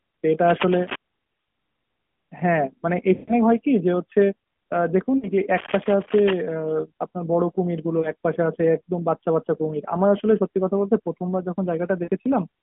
তো এটা আসলে হ্যাঁ মানে হয় কি যে হচ্ছে আহ, দেখুন এই যে এক পাশে আছে আহ, আপনার বড় কুমির গুলো এক পাশে আছে একদম বাচ্চা বাচ্চা কুমির আমার আসলে সত্যি কথা বলতে প্রথমবার যখন জায়গাটা দেখেছিলাম